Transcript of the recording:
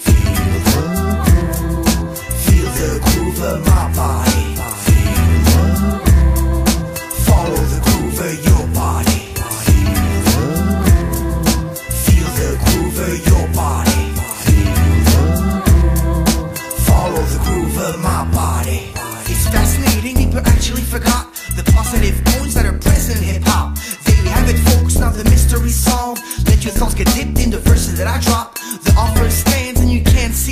tunes that are present in hip hop. Daily habit, have it, folks. Now the mystery solved. Let your thoughts get dipped in the verses that I drop. The offer stands and you can't seize